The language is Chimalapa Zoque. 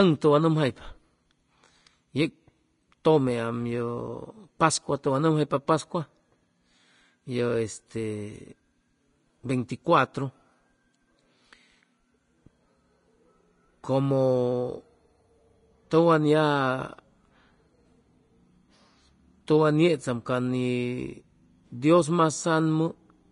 tʉwan nʉmjaypa yeg tʉmeam yʉ pascua tʉwan nʉmjaypa pascua yʉ este venticuatro como tʉwan ya tʉwan yechaam ca ni dios'masaŋ mo